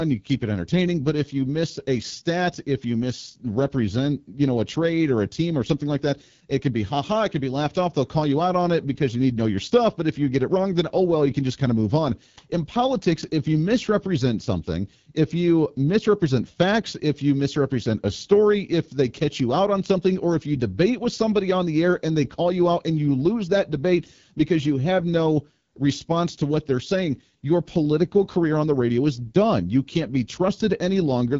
you keep it entertaining, but if you miss a stat, if you misrepresent, you know, a trade or a team or something like that, it could be haha, it could be laughed off. They'll call you out on it because you need to know your stuff, but if you get it wrong, then oh well, you can just kind of move on. In politics, if you misrepresent something, if you misrepresent facts, if you misrepresent a story, if they catch you out on something or if you debate with somebody on the air and they call you out and you lose that debate because you have no response to what they're saying, your political career on the radio is done. You can't be trusted any longer.